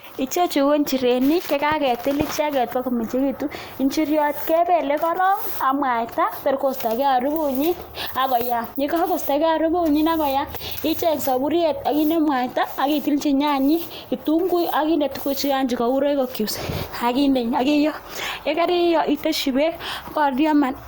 Ichechu ko njirenik che kaketil icheket ipkomengechitu injiriot kebelei korok ak mwaita ber koistogei harufunyi ak koyam ye kakoistogei harufunyi akoyam icheng safuriet ak inde mwaita ak itilji nyanyek kitunguik ak inde tukuchu gei chekaun royco cubes ak inde ak iooh yekario iteshi beek korurioman